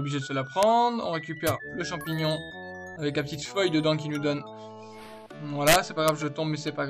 obligé de se la prendre. On récupère le champignon avec la petite feuille dedans qui nous donne... Voilà, c'est pas grave, je tombe, mais c'est pas